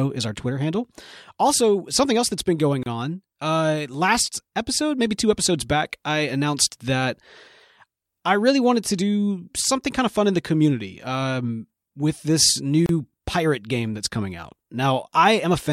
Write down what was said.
is our Twitter handle. Also, something else that's been going on. Uh, last episode, maybe two episodes back, I announced that I really wanted to do something kind of fun in the community um, with this new pirate game that's coming out. Now, I am a fan